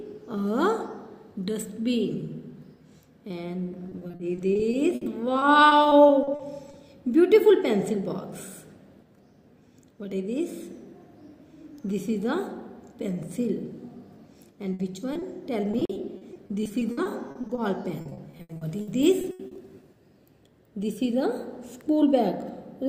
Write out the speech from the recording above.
a dustbin and what is this wow beautiful pencil box what is this this is a pencil and which one tell me this is a ball pen and what is this this is a school bag